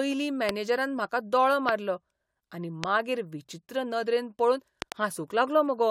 पयलीं मॅनेजरान म्हाका दोळो मारलो आनी मागीर विचित्र नदरेन पळोवन हांसूंक लागलो मुगो.